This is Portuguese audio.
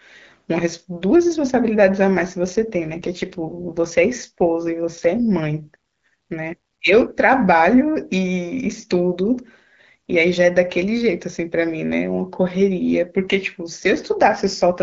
uma res- duas responsabilidades a mais que você tem, né? Que é tipo, você é esposa e você é mãe, né? Eu trabalho e estudo E aí já é daquele jeito, assim, pra mim, né? Uma correria. Porque, tipo, se eu estudasse só